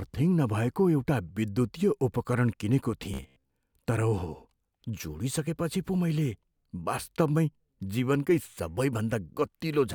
earthing नभएको एउटा विद्युतीय उपकरण किनेको थिएँ तर ओहो, जोडिसकेपछि पो मैले वास्तवमै जीवनकै सबैभन्दा गतिलो